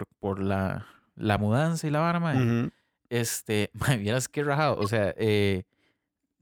por la, la mudanza y la barba. Este, mae, vieras qué rajado. O sea, eh,